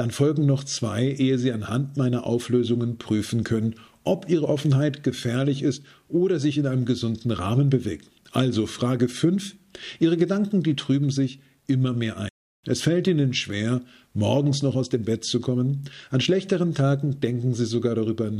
dann folgen noch zwei, ehe Sie anhand meiner Auflösungen prüfen können, ob Ihre Offenheit gefährlich ist oder sich in einem gesunden Rahmen bewegt. Also Frage 5. Ihre Gedanken, die trüben sich, immer mehr ein. Es fällt ihnen schwer, morgens noch aus dem Bett zu kommen. An schlechteren Tagen denken sie sogar darüber